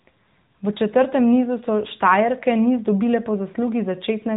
V četrtem nizu so Štajerke niz dobile po zaslugi začetnega